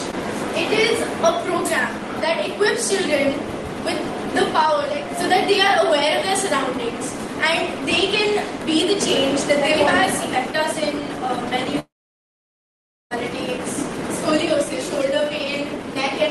Equip children with the power like, so that they are aware of their surroundings and they can be the change that they have affect us in uh, many abnormalities, scoliosis, shoulder pain, neck and